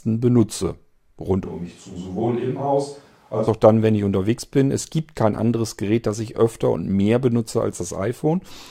benutze rund um mich zu, sowohl im Haus als auch dann, wenn ich unterwegs bin. Es gibt kein anderes Gerät, das ich öfter und mehr benutze als das iPhone.